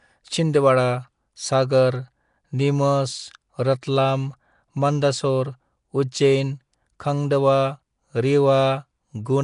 Chhindwara, Sagar, Neemuch, Ratlam, Mandsaur, Ujjain, Khandwa, Rewa,